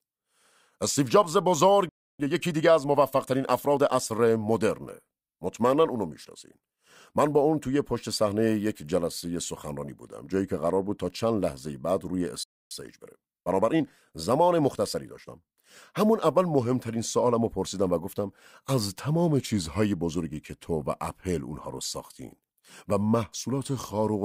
استیو جابز بزرگ یکی دیگه از موفقترین افراد عصر مدرنه مطمئنا اونو میشناسین من با اون توی پشت صحنه یک جلسه سخنرانی بودم جایی که قرار بود تا چند لحظه بعد روی استیج بره بنابراین زمان مختصری داشتم همون اول مهمترین سوالم پرسیدم و گفتم از تمام چیزهای بزرگی که تو و اپل اونها رو ساختین و محصولات خارق‌العاده‌ای